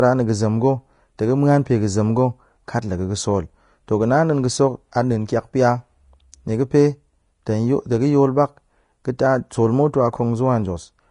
na̱ ga̱ zem ga̱, tong ga̱ muan pe ga̱ zem ga̱ kat la ga̱ ga̱ sol. To ga̱ na ɗa̱a̱n ga̱sek hok an ɗa̱a̱n tyak pya, nie ga̱pe tong tong ga̱ yol ba ga̱ ta, sol moto a kong zuwa jos,